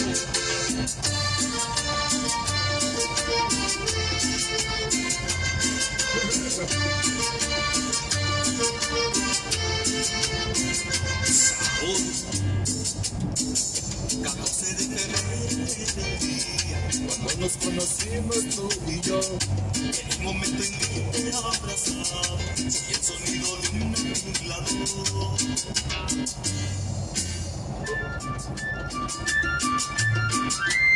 Sabor, 14 de febrero, cuando nos conocimos tú y yo, en el momento en que y el sonido de un regulador.